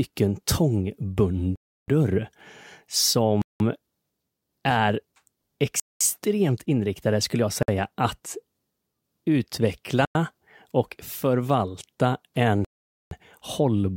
stycken tångbundor som är extremt inriktade, skulle jag säga, att utveckla och förvalta en hållbar